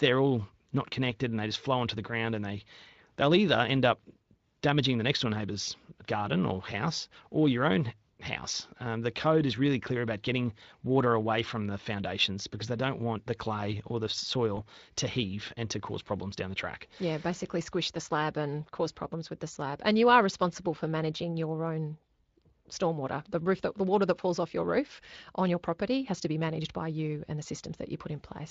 they're all not connected and they just flow onto the ground and they they'll either end up damaging the next door neighbour's garden or house or your own house. Um, the code is really clear about getting water away from the foundations because they don't want the clay or the soil to heave and to cause problems down the track. Yeah, basically squish the slab and cause problems with the slab. And you are responsible for managing your own stormwater. The roof that, the water that falls off your roof on your property has to be managed by you and the systems that you put in place,